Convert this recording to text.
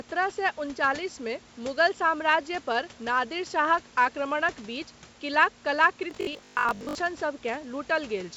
सत्रह सए उनचालीस मे मुगल साम्राज्य पर नादिर शाहक आक्रमणक बीच किलाक कलाकृति आ आभूषण सबकेँ लूटल गेल